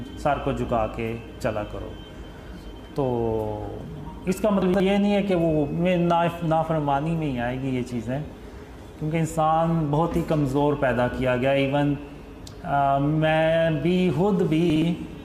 sir को झुका के चला करो तो इसका मतलब ये नहीं है कि वो ना नाफरमानी में ही आएगी ये चीज़ें क्योंकि इंसान बहुत ही कमज़ोर पैदा किया गया इवन आ, मैं भी खुद भी